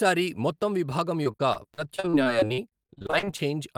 మొత్తం విభాగం యొక్క ప్రత్యామ్నాయాన్ని లైన్ ఛేంజ్